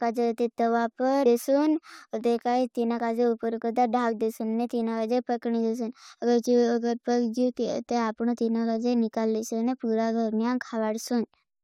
बाद लिए तिन तालेव। एभी कर उफंड केंड टाई ऒरसी बेगार पर देखतें। ऒसे काई तिन तालेव पर तमान रोटदेशें। अगर पड़ जू ते आपने तीना गाजे निकाल लेगे। और पूरा घहरने खावाड लेगे।